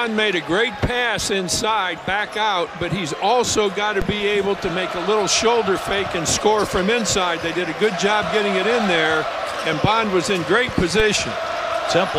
Bond made a great pass inside, back out, but he's also got to be able to make a little shoulder fake and score from inside. They did a good job getting it in there, and Bond was in great position. Temple